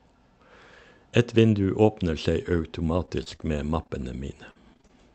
Et vindu åpner seg automatisk med mappene mine.